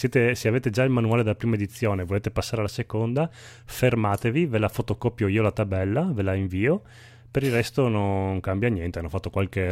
siete, se avete già il manuale della prima edizione e volete passare alla seconda, fermatevi, ve la fotocopio io la tabella, ve la invio. Per il resto non cambia niente, hanno fatto qualche